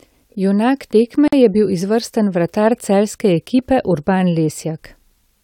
Junak tekme je bil izvrstni vratar celjske ekipe Urban Lesjak.